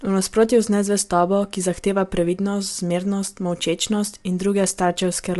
V nasprotju z nezvestobo, ki zahteva previdnost, zmernost, molčečnost in druge starčevske